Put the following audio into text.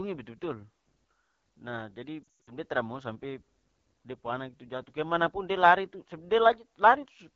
betul-betul. Nah jadi macam de tra mau sampe de pu anak itu jatuh. Kemana pun de lari tu de lari lari- tu